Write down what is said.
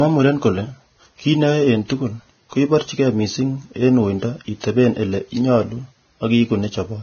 muren kole,"Kit neiyoe en tugul, ko iborchige missing en uindo iteben ele nyolu ak iigu nechobot."